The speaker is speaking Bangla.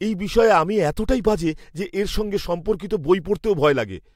এই বিষয়ে আমি এতটাই বাজে যে এর সঙ্গে সম্পর্কিত বই পড়তেও ভয় লাগে।